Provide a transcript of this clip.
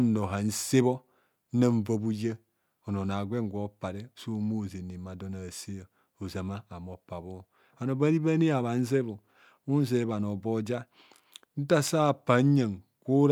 ano hausa bho nnan va bhoya. onor a 'gwen gwo pare so humo ozen reme a don ase ozama ame opabho bhanor bani bani habhan zebho unze bhanor boja nta sapa uyang ora